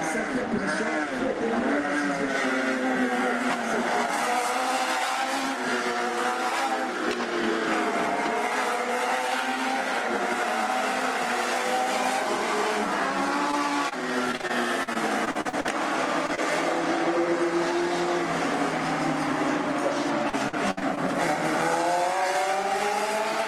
cinquième position,